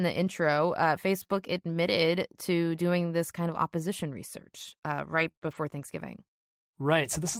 the intro, uh, Facebook admitted to doing this kind of opposition research uh, right before Thanksgiving. Right. So this is